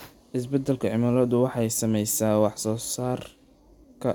Isbeddelka cimiladu waxay saamaysaa wax soo saarka